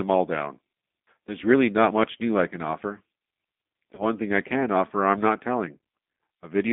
them all down. There's really not much new I can offer. The one thing I can offer, I'm not telling. A video